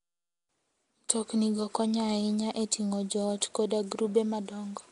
Mtoknigo konyo ahinya e ting'o joot koda grube madongo.